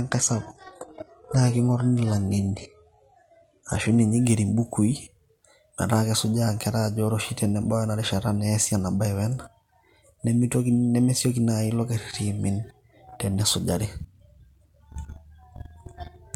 enkai sapuk ore langeni ashu ninye igeri mbukui metaa kesujaa nkera ajo ore oshi pebay ena rishata neasi ena bae we ena, nemeitoki nai ilo kererin tenesujari .